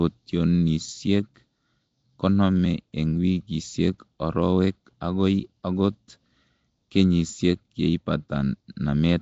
rotionisiek konome en wikisiek, orowek akoi ot kenyisiek yeipata nametab